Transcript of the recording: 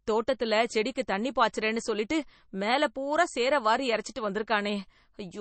தோட்டத்தில செடிக்கு தண்ணி பாச்சறேன்னு சொல்லிட்டு மேல பூரா சேர வாரி எரச்சுட்டு வந்திருக்கானே, அய்யோ.